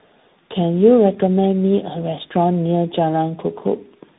can you recommend me a restaurant near Jalan Chorak